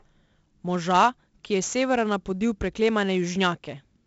Moža, ki je s severa napodil preklemane južnjake!